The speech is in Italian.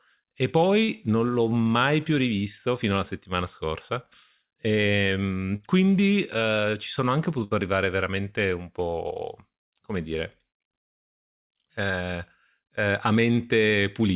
e poi non l'ho mai più rivisto fino alla settimana scorsa. E, ehm, quindi eh, ci sono anche potuto arrivare veramente un po', come dire, eh, eh, a mente